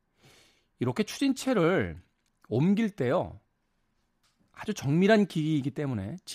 이렇게 추진체를 옮길 때요. 아주 정밀한 기기이기 때문에